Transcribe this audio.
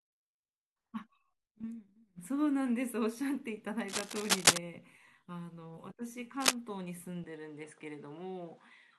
あうんうんそうなんです。おっしゃっていただいた通りで、あの、私、関東に住んでるんですけれども、